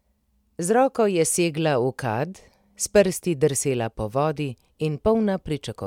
Z roko je segla v kad, s prsti drsela po vodi in polna